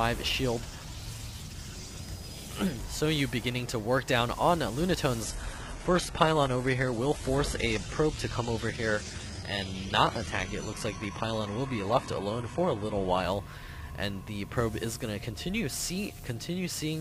5 shield. Soyu beginning to work down on Lunatone's First pylon over here will force a probe to come over here and not attack it. Looks like the pylon will be left alone for a little while and the probe is going to continue see continue seeing